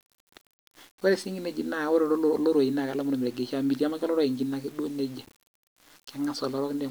Ore si nkinejik na ore loroi na kelama ormeregeshi amu mitiamaki loroi enkine ake duo nejia. Keng'asa oloro ning'or